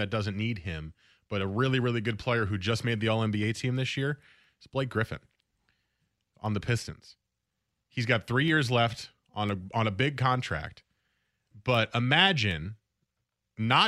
that doesn't need him, but a really, really good player who just made the All NBA team this year is Blake Griffin on the Pistons. He's got three years left on a on a big contract, but imagine not